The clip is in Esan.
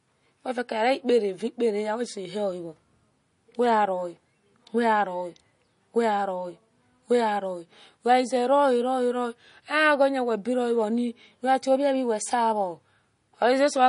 oeparea va eprelhi wehoeo weroe weeroa weroe weroe weaize roe roe roe egnwebioavn werionvei wesave